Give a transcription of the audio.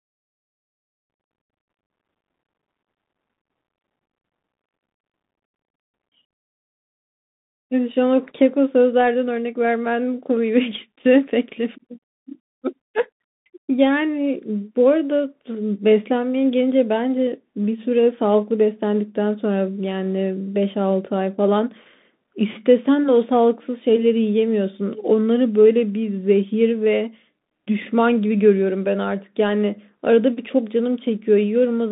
Yani şu an o keko sözlerden örnek vermen komiğime gitti. Bekle. Yani bu arada beslenmeye gelince bence bir süre sağlıklı beslendikten sonra yani beş altı ay falan istesen de o sağlıksız şeyleri yiyemiyorsun. Onları böyle bir zehir ve düşman gibi görüyorum ben artık. Yani arada bir çok canım çekiyor yiyorum o